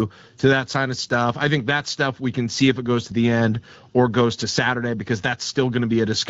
to that kind of stuff. I think that stuff we can see if it goes to the end or goes to Saturday because that's still going to be a